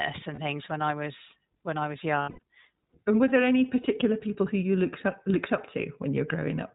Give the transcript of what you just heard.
and things when I was when I was young. And were there any particular people who you looked up looked up to when you were growing up?